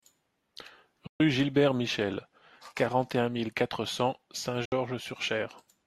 Rue Gilbert Michel, quarante et un mille quatre cents Saint-Georges-sur-Cher